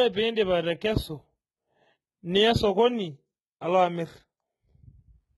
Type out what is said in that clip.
piidip atekesu niya sokoni Alo amir